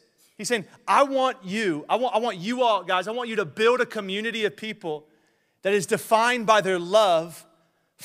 He's saying, I want you, I want, I want you all, guys, I want you to build a community of people that is defined by their love